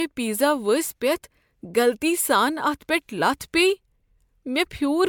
مےٚ پیزا ؤسۍ پیتھ غلطی سان اتھ پیٹھ لتھ پیٚیہ مےٚ پھیوٗر